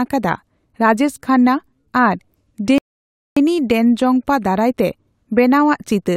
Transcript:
ᱟᱠᱟᱫᱟ ᱨᱟᱡᱮᱥ ᱠᱷᱟᱱᱱᱟ ᱟᱨ ᱰᱮᱱᱤ ᱰᱮᱱᱡᱚᱝᱯᱟ ᱫᱟᱨᱟᱭᱛᱮ ᱵᱮᱱᱟᱣᱟᱜ ᱪᱤᱛᱟᱹᱨ